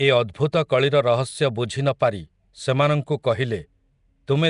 ଏ ଅଦ୍ଭୁତ କଳିର ରହସ୍ୟ ବୁଝି ନ ପାରି ସେମାନଙ୍କୁ କହିଲେ, ତୁମେ